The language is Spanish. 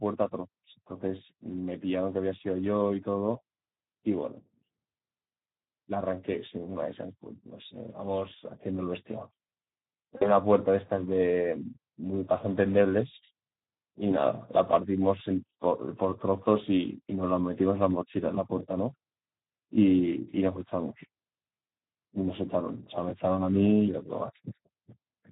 puerta a trozos. Entonces me pillaron que había sido yo y todo. Y bueno, la arranqué, sí, una de esas, pues, no sé, vamos haciendo el vestido. Era una puerta de estas de muy bastante endebles. Y nada, la partimos en- por, por trozos y, y nos la metimos en la mochila, en la puerta, ¿no? y, y los echaron, y nos echaron, o sea, me echaron a mí y a otro